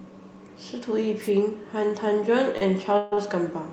Sitoh Yih Pin Han Tan Juan and Charles Gamba